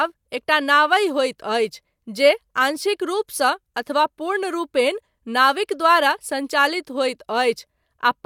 एकटा नावहि होइत अछि, जे आंशिक रूपसँ अथवा पूर्णरूपेण, नाविक द्वारा सञ्चालित होइत अछि, आ